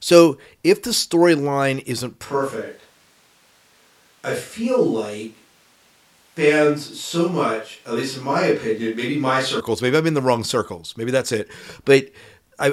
So if the storyline isn't perfect, I feel like fans so much, at least in my opinion, maybe my circles, maybe I'm in the wrong circles, maybe that's it, but